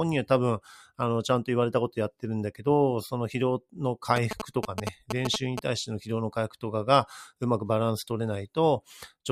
人は多分、あの、ちゃんと言われたことやってるんだけど、その疲労の回復とかね、練習に対しての疲労の回復とかがうまくバランス取れないと、ち